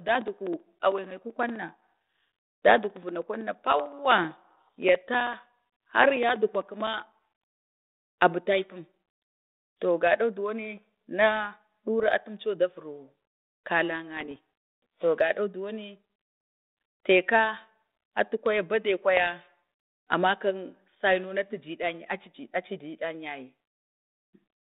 da daugu awai aikukwan na daddu vinaken na pauwa, ya taa har yadgwak kəma abutaibau to gaɗam dowomi na ɗori atum co da vari kalang nei to gadou duwan ne taika atu kwaya bade kwaya a makang saino kwaya aci aci ye dayyaye.